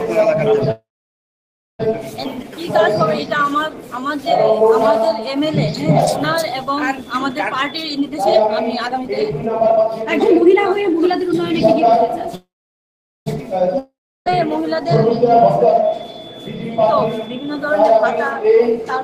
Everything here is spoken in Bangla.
এখন কাজ হবে এটা আমার হ্যাঁ, এবং আমাদের পার্টির নির্দেশে আমি আগামীতে একজন মহিলা মহিলাদের উন্নয়নে কি কি করতে চাস হয়ে মহিলাদের তো বিভিন্ন ধরনের ভাতা